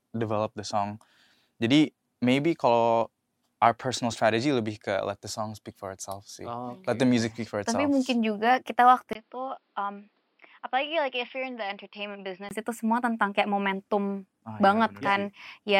develop the song jadi maybe kalau our personal strategy lebih ke let the song speak for itself sih. Oh, okay. Let the music speak for itself. Tapi mungkin juga kita waktu itu um, apalagi like if you're in the entertainment business itu semua tentang kayak momentum oh, iya, banget iya, kan. Ya